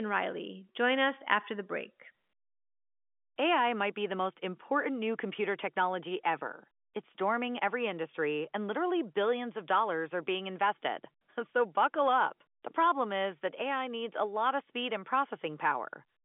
Riley. Join us after the break. AI might be the most important new computer technology ever. It's storming every industry, and literally billions of dollars are being invested. So buckle up. The problem is that AI needs a lot of speed and processing power.